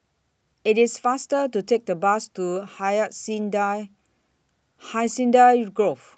IT IS faster to Take The Bus to Hacienda Hacienda Grove